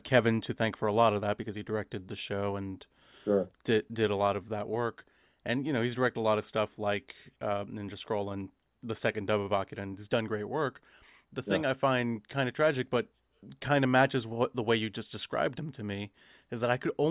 Kevin to thank for a lot of that because he directed the show and sure. did did a lot of that work. And you know, he's directed a lot of stuff like uh, Ninja Scroll and the second dub of Akira, and he's done great work. The thing yeah. I find kind of tragic, but kind of matches what the way you just described him to me is that I could only